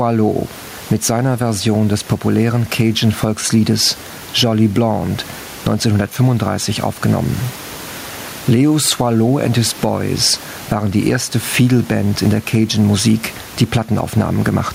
Swallow mit seiner Version des populären Cajun-Volksliedes Jolly Blonde 1935 aufgenommen. Leo Swallow and his Boys waren die erste fiddle in der Cajun-Musik, die Plattenaufnahmen gemacht